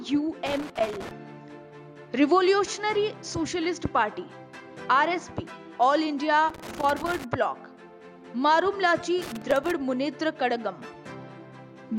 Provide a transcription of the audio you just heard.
IUML revolutionary socialist party RSP all India forward bloc Marumalarchi Dravida Munnetra Kazhagam